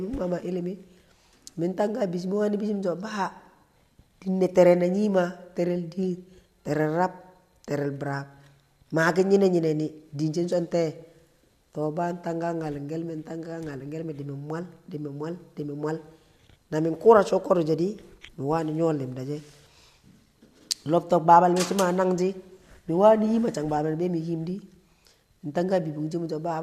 mu̱ yang ma ilimi mi wani̱ bi̱ shi̱ mi̱so̱ baa dinne te̱re̱ na nyi maa te̱re̱l rab te̱re̱l bi̱rab na nyi ma nte nyal bu̱tti̱ tanka ka nyaling ke̱l tang ka nyali̱nge̱l me di̱ mi mwal. di mi nywal nma min kura su̱ ko̱du̱she̱ di mi wani̱, nyo lima. Lo̱bto̱k babal yne̱ shi̱ ma nanshi̱ mi̱ wani̱ yi̱m du̱ mi̱ tang ka̱ bibung shi̱ mi so̱ baba